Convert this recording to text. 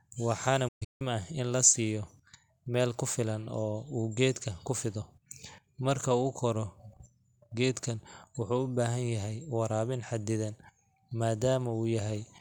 waxaana muhiim ah in la siiyo meel kufilan oo uu geedka kufido, marka uu koro geedka wuxuu ubahan yahay waraabin xadidan madaama uu yahay